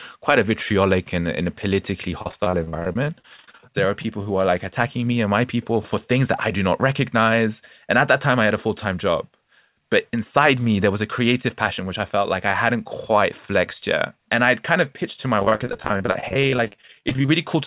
quite a vitriolic and in a politically hostile environment. There are people who are like attacking me and my people for things that I do not recognize. And at that time, I had a full time job. But inside me, there was a creative passion which I felt like I hadn't quite flexed yet. And I'd kind of pitched to my work at the time and be like, hey, like, it'd be really cool to